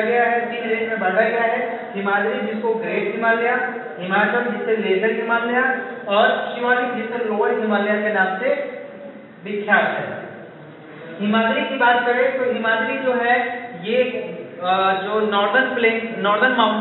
गया है तीन रेंज में बांटा गया है हिमालय जिसको ग्रेट हिमालय हिमाचल जिसे लेजर हिमालय और शिवालिक जिसे लोअर हिमालय के नाम से विख्यात है हिमाद्री की बात करें तो हिमाद्री जो है ये जो नॉर्दर्न प्लेन्स नॉर्दर्न